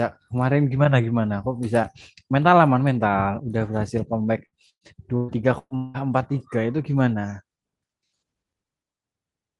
kemarin gimana gimana kok bisa mental aman mental udah berhasil comeback dua tiga kok malah empat tiga itu gimana